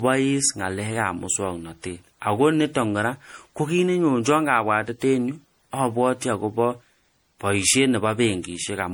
kogobois ngaleek ab muswoknotet ago niton kogiit nenyonchon kabwatet en yu obwoti agobo boishet nebo bengishek,